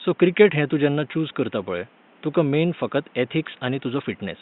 so cricket हें तूं जेन्ना चूज करता पळय, तुका मेन फकत ऍथीक्स आनी तुजो फिटनॅस